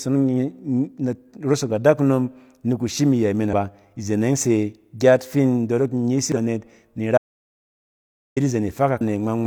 in dorok ni rosok adakunon ni kushim iyɛ min ba, izen e yɔng se gyat fi da dorok ni nyis yit banet, nin ras iyet izen kafa kakan ne ngma